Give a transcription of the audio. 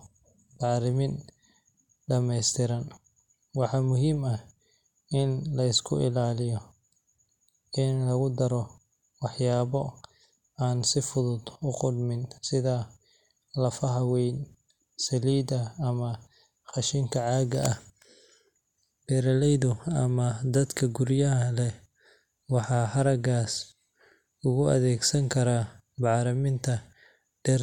bacrimin dhameystiran. Waxaa muhiim ah in la iska ilaaliyo in lagu daro waxyaabo aan si fudud u qudhmin sida lafaha weyn, saliidaha ama qashinka caagga ah. Beeraleyda ama dadka guryaha leh waxay haraagaas ugu adeegsan karaan bacriminta dhirta